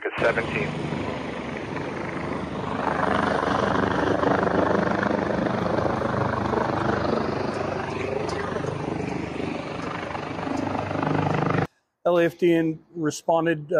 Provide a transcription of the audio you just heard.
is 17. LAFDN responded